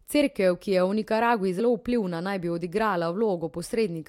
Cerkev, ki je v Nikaragvi zelo vplivna, naj bi odigrala vlogo posrednika